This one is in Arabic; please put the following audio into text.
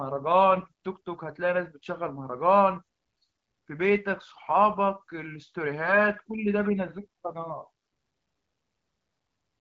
مهرجان في التوك توك هتلاقي ناس بتشغل مهرجان في بيتك صحابك الاستوريهات كل ده بينزله في القناة